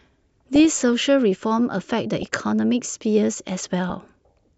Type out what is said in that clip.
these social reforms affect the economic spheres as well